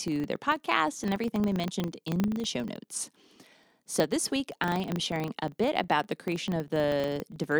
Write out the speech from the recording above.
to their podcast and everything they mentioned in the show notes. So, this week I am sharing a bit about the creation of the